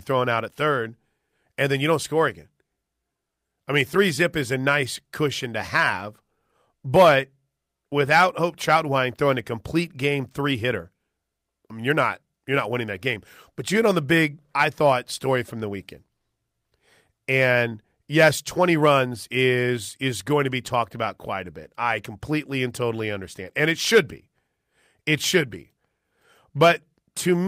thrown out at third, and then you don't score again. I mean, three zip is a nice cushion to have, but without Hope Trautwein throwing a complete game three hitter, I mean, you're not you're not winning that game. But you hit on the big, I thought, story from the weekend. And yes, 20 runs is is going to be talked about quite a bit. I completely and totally understand. And it should be. It should be. But to